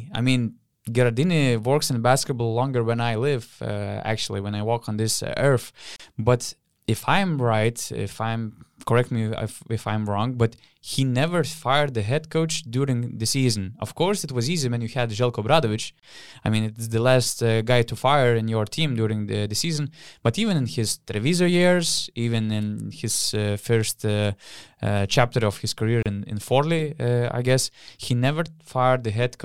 I mean Gherardini works in basketball longer when I live, uh, actually, when I walk on this uh, earth. But if I'm right, if I'm correct me if, if, I'm wrong, but he never fired the head coach during the season. Of course, it was easy when you had Zeljko Obradovic. I mean, it's the last uh, guy to fire in your team during the, the season. But even in his Treviso years, even in his uh, first uh, uh chapter of his career in, in Forlì, uh, I guess, he never fired the head